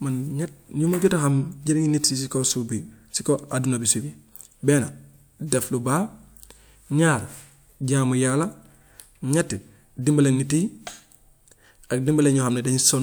Man ñett- lu majot a xam jëriñu nit yi si kaw suuf bi, si kaw àdduna bi si bi, benn def lu baax, ñaar jaamu yàlla, ñett dimbale nit yi ak dimbale ñoo xam ne dañu sonn